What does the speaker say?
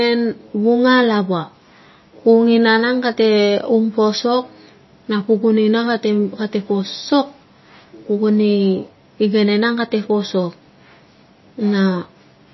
vunga lava, ung ina nang kate ung posok na pukun ina kate posok, pukun i igenen ang kate posok na